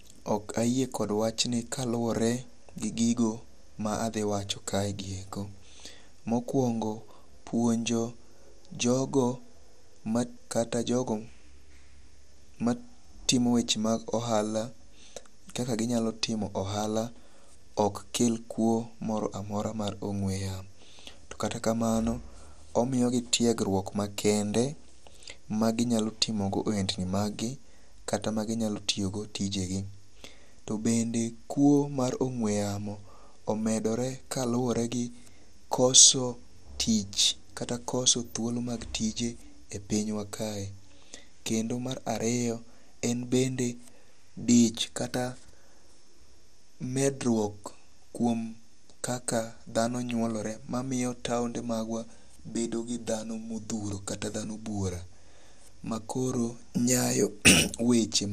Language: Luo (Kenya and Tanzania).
Ok ayie kod wachni kaluwore gi gigo ma adhi wacho kai go eko: mokwongo puonjo jogo ma kata jogo ma timo weche mag ohala kaka ginyalo timo ohala ok kel kuo moro amora mar ong'we yamo. To kata kamano omiyo gi tiegruok makende maginyalo timo go ohendni mag gi kata ma ginyalo tiyo go tije gi. To bende kuo mar ongwe yamo omedore kaluwore gu koso tich kata koso thuolo mag tije e pinywa kae .Kendo mar ariyo en bende dich kata medruok kuom kaka dhano nyuolore mamiyo taonde magwa bedo gi dhano modhuro kata dhano buora makoro nyayo weche